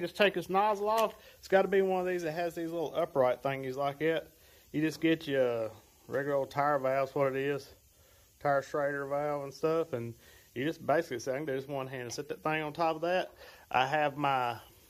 just take this nozzle off. It's got to be one of these that has these little upright thingies like that. You just get your regular old tire valves, what it is. Car straightener valve and stuff. And you just basically say, I can do this one hand and set that thing on top of that. I have my